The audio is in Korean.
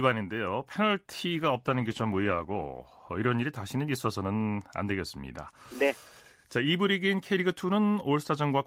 위반인데요. 페널티가 없다는 게 좀 의아하고 어, 이런 일이 다시는 있어서는 안 되겠습니다. 네. 자, 이부 리그인 K리그 2는 올스타전과